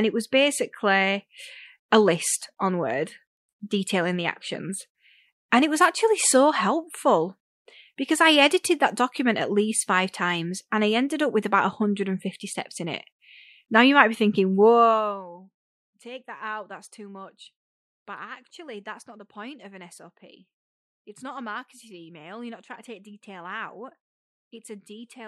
it was basically a list on Word detailing the actions. And it was actually so helpful because I edited that document at least five times and I ended up with about 150 steps in it. Now you might be thinking, whoa, take that out, that's too much. But actually, that's not the point of an SOP. It's not a marketing email, you're not trying to take detail out. It's a detailed